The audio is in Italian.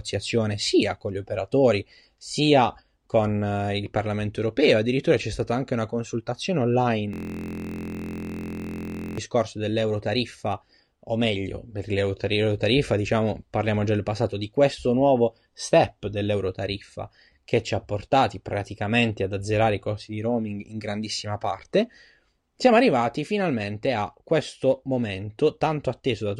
negoziazione sia con gli operatori sia con eh, il Parlamento europeo, addirittura c'è stata anche una consultazione online discorso dell'eurotariffa o meglio, per l'eurotariffa, diciamo, parliamo già del passato, di questo nuovo step dell'eurotariffa che ci ha portati praticamente ad azzerare i costi di roaming in grandissima parte, siamo arrivati finalmente a questo momento tanto atteso da